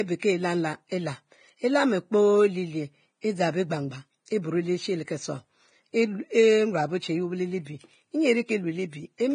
ayi ki lam lam e'lum e'lam, e'lam kpoo e'lilie e dzang bigbangban e'buro kpoo le kisuom e'ruabo che e'yubo le libie, nyi e'riki lue le libie e'ma